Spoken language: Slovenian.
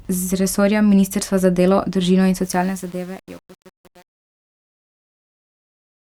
Z resorja ministrstva za delo, družino in socialne zadeve je v postopku več kot deset zakonov.